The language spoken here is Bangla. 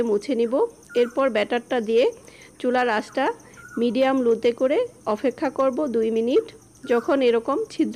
মুছে নিব এরপর ব্যাটারটা দিয়ে চুলার আঁচটা মিডিয়াম লুতে করে অপেক্ষা করব দুই মিনিট যখন এরকম ছিদ্র